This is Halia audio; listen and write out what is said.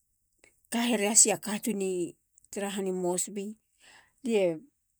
ka here has ya katun i tara han i mosbi. lie.